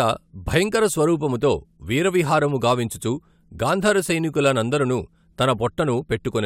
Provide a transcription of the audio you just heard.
భయంకర స్వరూపముతో వీరవిహారము గావించుచు గాంధార సైనికుల నందఱను దన పొట్టను బెట్టుకొనెను.